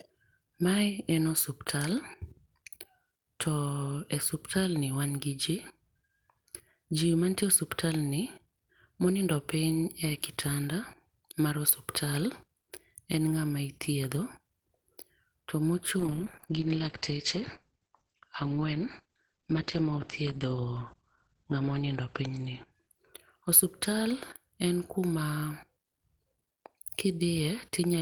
Ma en osiptal, to osiptal ni wan gi ji, ji mantie e osiptal ni ma onindo piny e kitanda mar osipttl en ngama ithiedho to mochung gin lakteche angwen ma temo thiedho ng'ama onindo piny ni. Osiptal en ku ma ki idhiye ti